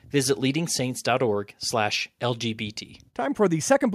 visit leadingsaints.org slash LGBT. Time for the second block